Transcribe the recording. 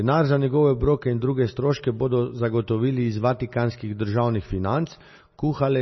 Denar za njegove obroke in druge stroške bodo zagotovili iz vatikanskih državnih financ, kuhale